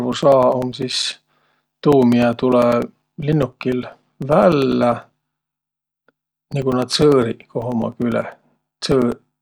saa, um sis tuu, miä tulõ linnukil vällä, niguq naaq tsõõriq, koh ummaq küleh. Tsõõ-